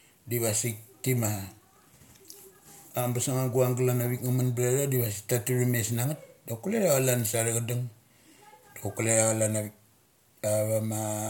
diva sa siktimma. Angebes anga ma guang galan bravik nga munbtha tha diva sik ta thum mes na ngeth dok kule tha calan sa tah chadung chok kule the calan avik. Avamo